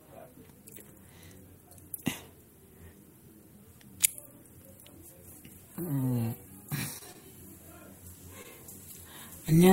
A nian